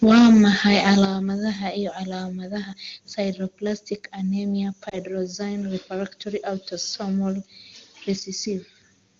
Waa maxay calaamadaha iyo calaamadaha Sideroblastic anemia pyridoxine refractory autosomal recessive?